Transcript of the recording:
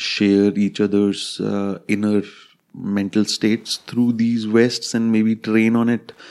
share each other's uh, inner mental states through these vests and maybe train on it,